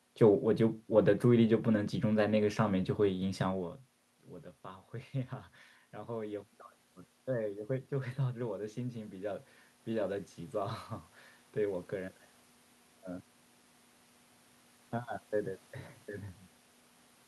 就我就我的注意力就不能集中在那个上面，就会影响我我的发挥啊，然后也会导对也会就会导致我的心情比较比较的急躁。对于我个人来讲，对对对对，